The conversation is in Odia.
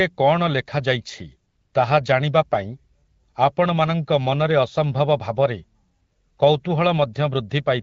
କଅଣ ଲେଖାଯାଇଛି, ତାହା ଜାଣିବା ପାଇଁ, ଆପଣମାନଙ୍କ ମନରେ ଅସମ୍ଭବ ଭାବରେ, କୌତୂହଳ ମଧ୍ୟ ବୃଦ୍ଧି